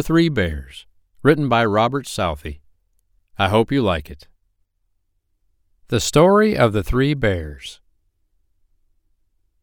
Three Bears, written by Robert Southey. I hope you like it. The Story of the Three Bears